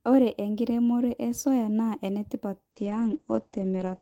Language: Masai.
ore enkiremore e soya naa enetipat tiang o te mirata